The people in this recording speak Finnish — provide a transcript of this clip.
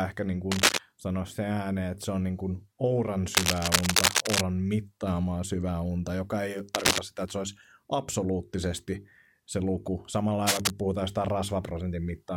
ehkä niin kun sanoa se ääneen, että se on niin kun ouran syvää unta, ouran mittaamaa syvää unta, joka ei tarkoita sitä, että se olisi absoluuttisesti – se luku. Samalla lailla kun puhutaan sitä rasvaprosentin